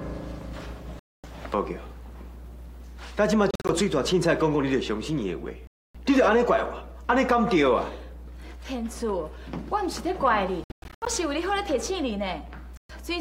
报告，但即马这个最大，凊彩讲讲，你就相信伊的话，你着安尼怪我，安尼敢对啊？天赐，我唔是在怪你，我是为你好咧提醒你呢。主